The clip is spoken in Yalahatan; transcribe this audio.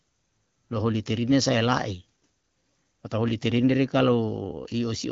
loholi terine sae e la'i, mo tau oli tetine kalu i osi